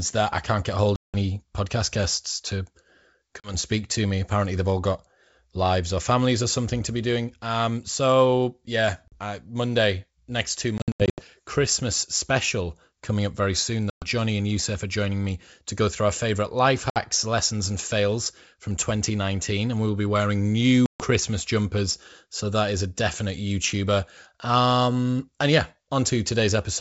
that I can't get hold any podcast guests to come and speak to me. Apparently, they've all got lives or families or something to be doing. Um, so yeah, I, Monday, next two Mondays, Christmas special Coming up very soon, though, Johnny and Youssef are joining me to go through our favourite life hacks, lessons, and fails from 2019. And we will be wearing new Christmas jumpers. So that is a definite YouTuber. Um, and yeah, on to today's episode.